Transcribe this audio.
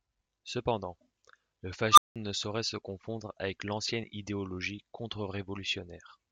Cependant, le fascisme ne saurait se confondre avec l’ancienne idéologie contre-révolutionnaire.